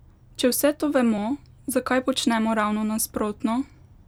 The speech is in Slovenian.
Če vse to vemo, zakaj počnemo ravno nasprotno?